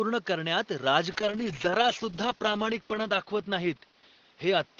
पूर्ण करण्यात राजकारणी जरासुद्धा प्रामाणिकपणा दाखवत नाहीत, हे